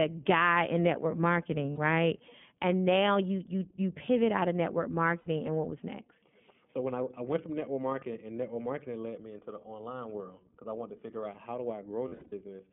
guy in network marketing, right? And now you you you pivot out of network marketing and what was next? So when I, I went from network marketing and network marketing led me into the online world because I wanted to figure out how do I grow this business.